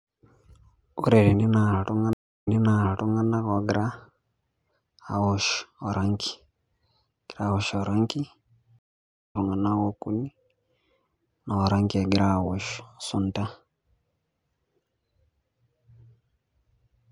Ore ene naa iltunganak ogira aosh oranki , egira aosh oranki , tunganak okuni naa oranki egira aosh isunta.